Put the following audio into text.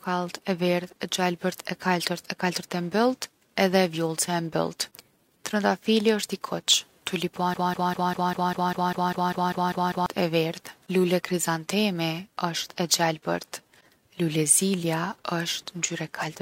portokallt, e verdhë, e gjelbërt, e kaltërt, e kaltërt e mbyllt edhe e vjollce e mbyllt. Trëndafili osht i kuq. Tulipani e verdhë. Lule krizantemi osht e gjelbërt. Lule zilja osht ngjyrë e kaltërt